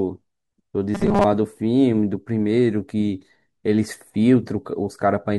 do desenrolar do filme, do primeiro, que eles filtram os caras pra